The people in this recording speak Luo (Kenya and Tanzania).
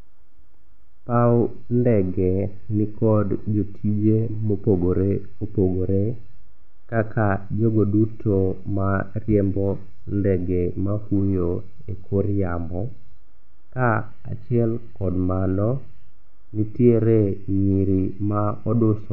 Paw ndege nikod jotije mopogore opogore kaka jogo duto mariembo ndege mafuyo ekor yamo, kaachiel kod mano, nitiere nyiri ma odusore